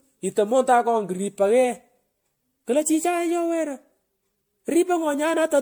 ito monda akonga krip paghe kurekteghtegh gudana klo shichag vyoo weno ripongo nyaana ata